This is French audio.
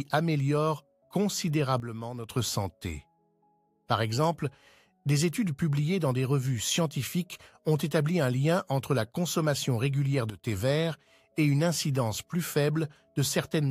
améliorent considérablement notre santé. Par exemple, des études publiées dans des revues scientifiques ont établi un lien entre la consommation régulière de thé vert et une incidence plus faible de certaines